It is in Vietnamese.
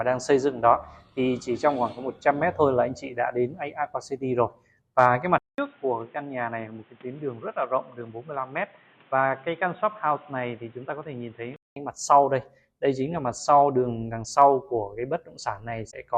đang xây dựng đó thì chỉ trong khoảng có 100 mét thôi là anh chị đã đến Aqua City rồi và cái mặt trước của cái căn nhà này một cái tuyến đường rất là rộng đường 45 mét và cái căn shop house này thì chúng ta có thể nhìn thấy ngay mặt sau đây đây chính là mặt sau đường đằng sau của cái bất động sản này